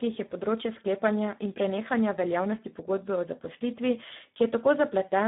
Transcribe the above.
je področje sklepanja in prenehanja veljavnosti pogodbe o zaposlitvi, ki je tako zapleteno,